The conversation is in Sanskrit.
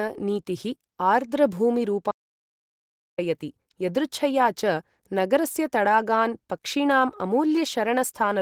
नीतिः आर्द्रभूमिरूपान्तरणं निवारयति, यदृच्छया च, नगरस्य तडागान् पक्षिणाम् अमूल्य शरणस्थानरुपेण